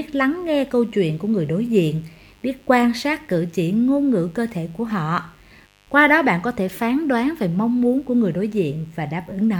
biết lắng nghe câu chuyện của người đối diện biết quan sát cử chỉ ngôn ngữ cơ thể của họ qua đó bạn có thể phán đoán về mong muốn của người đối diện và đáp ứng